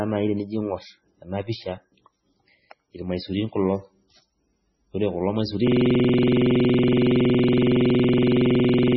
taa naai enijo aing'orr ena pisha irmaisurin kulo ore imaisurin